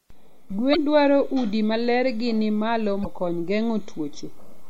Gwen dwaro udi malergi ni malo okong geng'o tuoche.